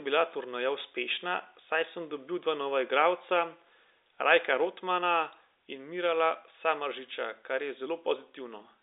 bila turneja uspešna, saj sem dobil dva nova igralca, Rajka Rotmana in Mirala Samardžića, kar je zelo pozitivno.